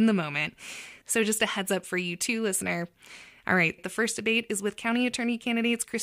the moment. So, just a heads up for you too, listener. All right, the first debate is with County Attorney candidates